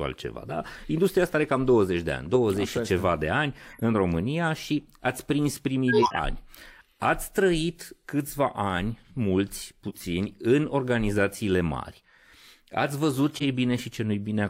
altceva, da? Industria asta are cam 20 de ani, 20 Așa și este. ceva de ani în România și ați prins primii ei ani. Ați trăit câțiva ani, mulți, puțini, în organizațiile mari. Ați văzut ce e bine și ce nu-i bine